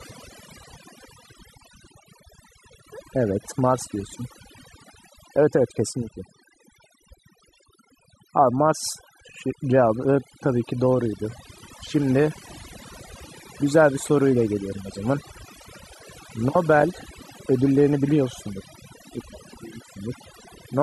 Evet, Mars diyorsun. Evet evet kesinlikle. Abi Mars şi- cevabı e, tabii ki doğruydu. Şimdi güzel bir soruyla geliyorum o zaman. Nobel ödüllerini biliyorsundur. İlla ki duymuşsundur.